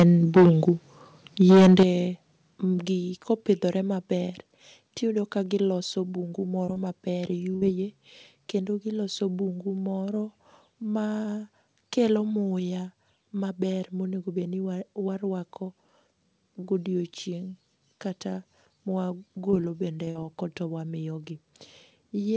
en bungu. Yiende gi kopidhore maber tiyudo ka giloso bungu moro maber yueye kendo giloso bungu moro makelo muya maber monegobeni waruako godiochieng' kata mwagolo bende oko to wamiyogi. Yien